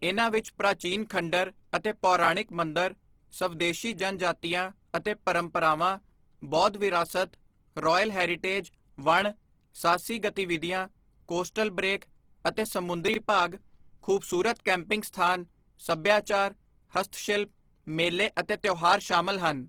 ਇਨ੍ਹਾਂ ਵਿੱਚ ਪ੍ਰਾਚੀਨ ਖੰਡਰ ਅਤੇ ਪੌਰਾਣਿਕ ਮੰਦਰ, ਸਵਦੇਸ਼ੀ ਜਨਜਾਤੀਆਂ ਅਤੇ ਪਰੰਪਰਾਵਾਂ, ਬੌਧ ਵਿਰਾਸਤ, ਰੌਇਲ ਹੈਰੀਟੇਜ, ਵਣ, ਸਾਹਸੀ ਗਤੀਵਿਧੀਆਂ, ਕੋਸਟਲ ਬਰੇਕ ਅਤੇ ਸਮੁੰਦਰੀ ਭਾਗ, ਖੂਬਸੂਰਤ ਕੈਂਪਿੰਗ ਸਥਾਨ, ਸੱਭਿਆਚਾਰ, ਹਸਤਸ਼ਿਲਪ, ਮੇਲੇ ਅਤੇ ਤਿਓਹਾਰ ਸ਼ਾਮਲ ਹਨ।